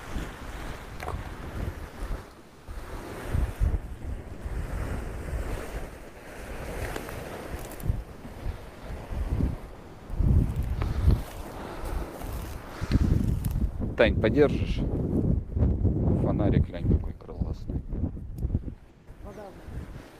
подержишь. Фонарик, глянь, какой крыластый.